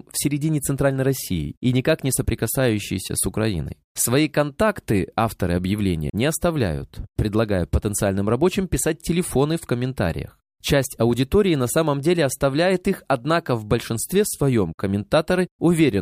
в середине Центральной России и никак не соприкасающейся с Украиной. Свои контакты авторы объявления не оставляют, предлагая потенциальным рабочим писать телефоны в комментариях. Часть аудитории на самом деле оставляет их, однако в большинстве своем комментаторы уверены,